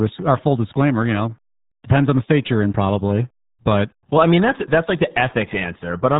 risk, our full disclaimer, you know, depends on the state you're in probably. But well, I mean, that's that's like the ethics answer. But on